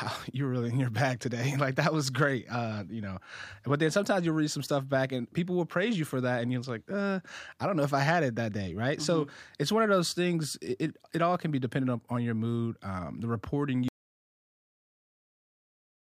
you're really in your bag today. like that was great, uh, you know. But then sometimes you'll read some stuff back and people will praise you for that, and you're like, uh, I don't know if I had it that day, right? Mm-hmm. So it's one of those things. It it, it all can be dependent on your mood, um, the reporting you've